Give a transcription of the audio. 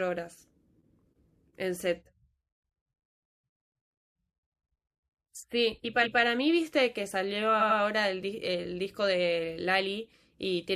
horas en set. Sí, y para mí, viste que salió ahora el, di- el disco de Lali y tiene